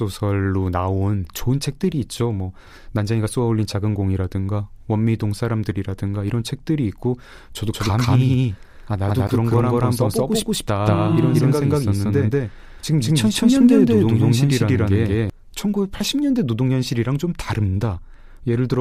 소설로 나온 좋은 책들이 있죠. 뭐 난장이가 쏘아올린 작은 공이라든가 원미동 사람들이라든가 이런 책들이 있고 저도 감히 아 나도 그런 걸 한번 써보고 싶다 음. 이런 생각이 있었는데 지금 2 0 1 0년대 노동 현실이라는 게 1980년대 노동 현실이랑 좀 다릅니다. 예를